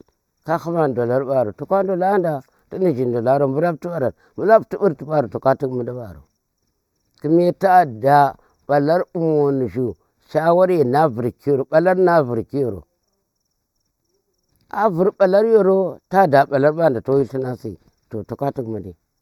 ka hama ni ndola ni ndolar mbaro to ndola da ti njin ndola ro, bu ropti ɓurti toka tik mundi ɓaro, kime ta da ɓalar bu moo ni jhuu kime ta da shaware na vurki yero, nu ɓalar yero ta da ɓalar ɓanda, to yi dlunar si to, toka